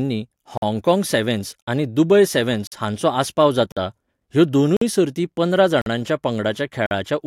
हाँगकाँग सॅव्हन्स आनी Dubai sevens हांचो आस्पाव जाता, ह्यो दोनूय सर्ती पंदरा जाणांच्या पंगडाच्या खेळाच्या